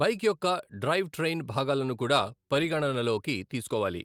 Bike యొక్క drive train భాగాలను కూడా పరిగణనలోకి తీసుకోవాలి.